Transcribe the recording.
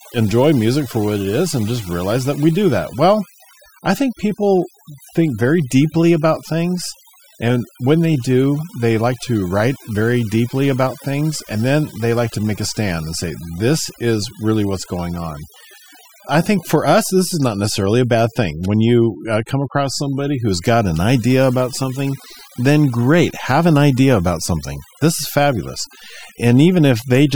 enjoy music for what it is and just realize that we do that? Well, I think people think very deeply about things, and when they do, they like to write very deeply about things and then they like to make a stand and say, this is really what's going on. I think for us, this is not necessarily a bad thing. When you uh, come across somebody who's got an idea about something, then great, have an idea about something. This is fabulous. And even if they